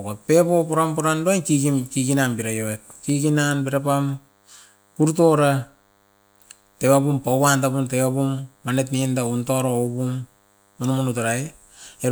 oko pepo puram purandan kikim kiki nan dereova, kiki nan tera pam purtora tega pum pa wanda pum tega pum manit nindaun toro'un, nanga nanga terai